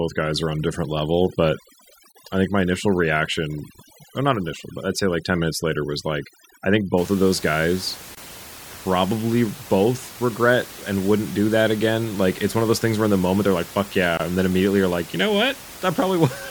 both guys are on different level, but I think my initial reaction, or oh, not initial, but I'd say like 10 minutes later was like, I think both of those guys probably both regret and wouldn't do that again. Like, it's one of those things where in the moment they're like, fuck yeah. And then immediately you're like, you know what? That probably